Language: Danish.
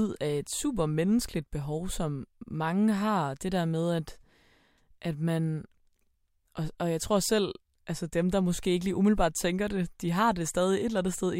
ud af et super menneskeligt behov, som mange har. Det der med, at, at man... Og, og jeg tror selv, altså dem, der måske ikke lige umiddelbart tænker det, de har det stadig et eller andet sted